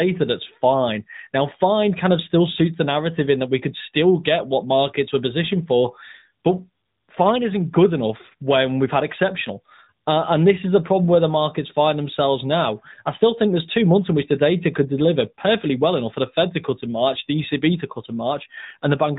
data that's fine. Now, fine kind of still suits the narrative in that we could still get what markets were positioned for, but fine isn't good enough when we've had exceptional. Uh, and this is the problem where the markets find themselves now. I still think there's two months in which the data could deliver perfectly well enough for the Fed to cut in March, the ECB to cut in March, and the Bank